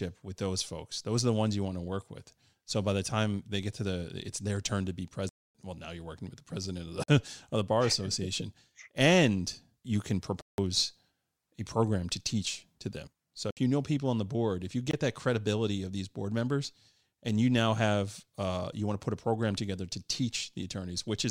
with those folks. Those are the ones you want to work with. So by the time they get to the, it's their turn to be president. Well, now you're working with the president of the, of the bar association and you can propose a program to teach to them so if you know people on the board, if you get that credibility of these board members, and you now have uh, you want to put a program together to teach the attorneys, which is